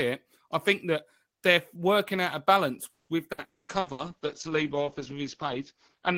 it, I think that they're working out a balance with that cover that Saliba offers with his pace and